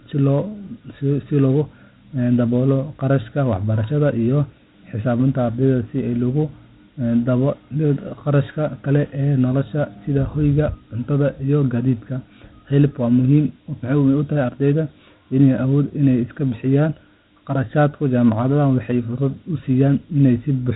si loogu daboolo qarashaadka waxbarashada iyo xisaabta ardayga si loogu daboolo kharashaadka kale ee nolosha sida hoyga, cuntada, iyo gaadiidka. HELB waxay muhiim u tahay ardayda aan awoodin inay iska bixiyaan qarashaadka jaamacadda, waxayna fursad u siisaa inay si